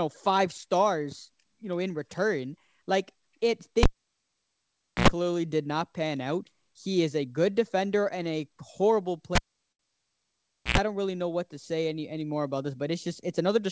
know, five stars, you know, in return. Like it, things clearly did not pan out. He is a good defender and a horrible player I don't really know what to say any anymore about this, but it's just it's another